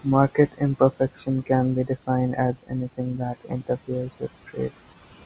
Market imperfection can be defined as anything that interferes with trade.